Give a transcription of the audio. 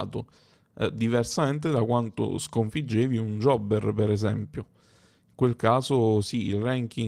eh, diversamente da quanto sconfiggevi un jobber, per esempio. In quel caso, sì, il ranking,